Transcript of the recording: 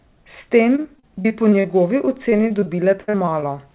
S tem bi po njegovi oceni dobile premalo.